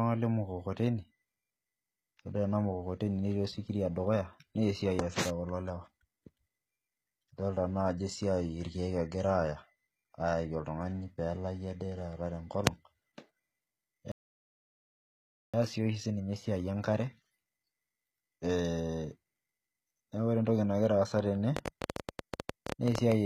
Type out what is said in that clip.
tung'ana lee mkukoteni todua ena mkukoteni netii osikiria dukuya naa esiai esita kulo lewa dolita naa ajo irkeek egira ayaki oltung'ani pelaki Ade taat tenkolong eas si oshi esiai enkare ee ore entoki nagira asaa tene naa esiai